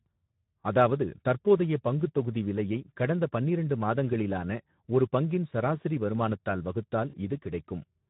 அதாவது, தற்போதைய பங்குத் தொகுதி விலையை கடந்த பன்னிரண்டு மாதங்களிலான ஒரு பங்கின் சராசரி வருமானத்தால் வகுத்தால் இது கிடைக்கும்.